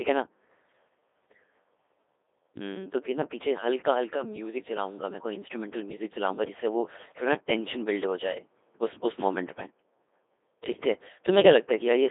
ठीक है ना हम्म, तो फिर ना पीछे हल्का हल्का म्यूज़िक चलाऊंगा मैं कोई इंस्ट्रूमेंटल म्यूज़िक चलाऊंगा जिससे वो थोड़ा ना टेंशन बिल्ड हो जाए उस उस मोमेंट में ठीक है तुम्हें क्या लगता है कि यार ये